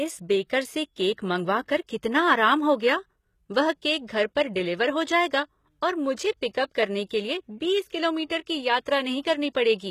इस बेकर से केक मंगवाकर कितना आराम हो गया। वह केक घर पर डिलीवर हो जाएगा और मुझे पिकअप करने के लिए बीस किलोमीटर की यात्रा नहीं करनी पड़ेगी।